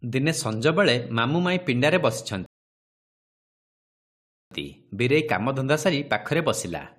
ଦିନେ ସଞ୍ଜବେଳେ ମାମୁ ମାଇଁ ପିଣ୍ଡାରେ ବସିଛନ୍ତି, ବୀରେଇ କାମ ଧନ୍ଦା ସାରି ପାଖରେ ବସିଲା ।